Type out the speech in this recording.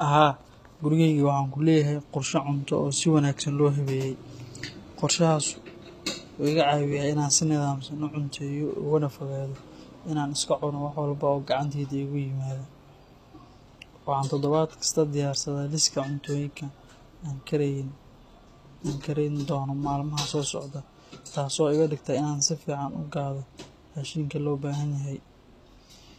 Haa, gurigayga waxaan ku leeyahay qorshe cunto oo si wanaagsan loo habeeyey. Qorshahaas waxa uu iga caawiyaa inaan si nidaamsan u cunteeyo, ugana fogaado in aan iska cuno wax walba oo gacanta iigu yimaada. Waxaan toddobaad kasta diyaarsadaa liiska cuntooyinka aan karayn doono maalmaha soo socda, taasoo iga dhigta inaan si fiican u gado raashinka loo baahan yahay.